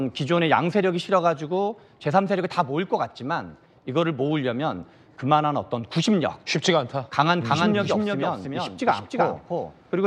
기존의 양세력이 싫어가지고 제3세력이 다 모일 것 같지만 이거를 모으려면 그만한 어떤 구심력 쉽지가 않다. 강한 음. 구심력이 없으면 쉽지가 않고 그리고